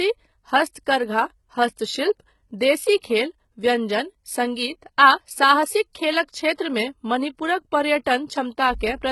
हस्तकरघा, हस्तशिल्प, देशी खेल, व्यञ्जन, सङ्गीत आ साहसिक खेलक क्षेत्रमे मणिपुरक पर्यटन क्षमताकेँ